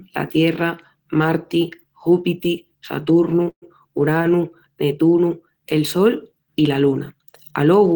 la Tierra, Marti, Júpiti, Saturnu, Uranu, Netunu, el sol i la luna. Alogu